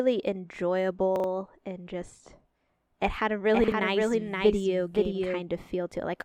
enjoyable and just it had a really nice video game kind of feel to it, like